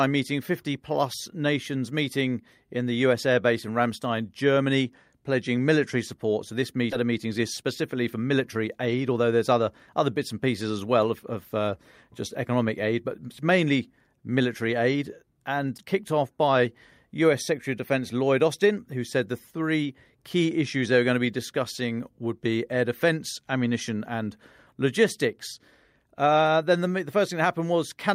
meeting, 50 plus nations meeting in the US airbase in Ramstein, Germany, pledging military support. So this meeting, set of meetings, is specifically for military aid. Although there's other other bits and pieces as well of, of uh, just economic aid, but it's mainly military aid. And kicked off by U.S. Secretary of Defense Lloyd Austin, who said the three key issues they were going to be discussing would be air defense, ammunition, and logistics. Uh, then the, the, first thing that happened was